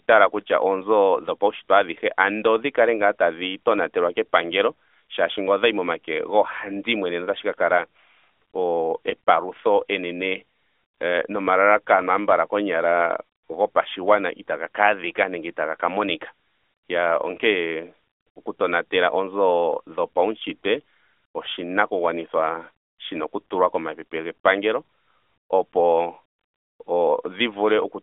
tala kutya oonzo adhihe dhopaunshitwe ando odhi kale ngaa tadhi tonatelwa kepangelo molwaashoka ngele odhayi momake goohandimwe nena otashi ka kala epalutho enene o nomalalakano hambala konyala gopashigwana itaga ka adhika nenge itaga ka monika. Iyaa onkene oku tonatela oonzo dhopaunshitwe oshinakugwanitha shina okutulwa komapepe gepangelo opo dhi vule oku